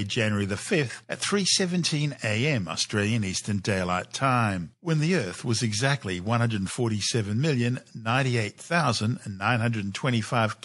January the 5th, at 3:17 a.m. Australian Eastern Daylight Time, when the Earth was exactly 147,098,925